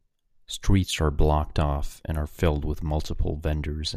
Streets are blocked off and are filled with multiple vendors